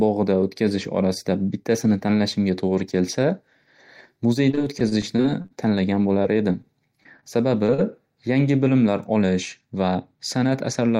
bogʻida oʻtkazish orasida bittasini tanlashimga toʻgʻri kelsa, muzeyda oʻtkazishni tanlagan boʻlar edim. Sababi yangi bilimlar olish va sanʼat asarlarini